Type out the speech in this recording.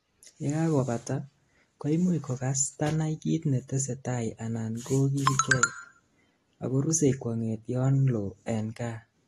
yekakobata, koimuch kogas tanai kiit netesetai anan kogilkei, akorusei kwonget yon loo en gaa